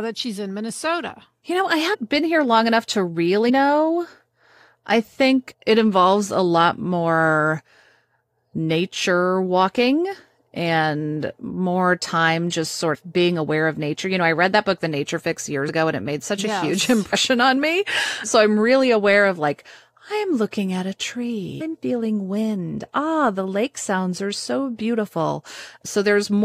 that she's in Minnesota? You know, I haven't been here long enough to really know. I think it involves a lot more nature walking and more time just sort of being aware of nature. You know, I read that book, The Nature Fix, years ago, and it made such a yes. huge impression on me. So I'm really aware of like, I'm looking at a tree. I'm feeling wind. Ah, the lake sounds are so beautiful. So there's